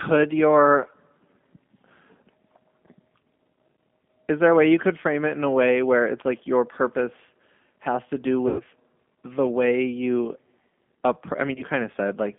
Could your is there a way you could frame it in a way where it's like your purpose has to do with the way you appro- I mean kind of said like